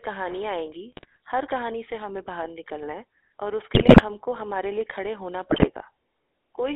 कहानियाँ आएंगी हर कहानी से हमें बाहर निकलना है और उसके लिए हमको हमारे लिए खड़े होना पड़ेगा कोई